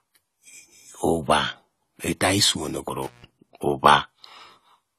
ova nu itany suwon nu kro ova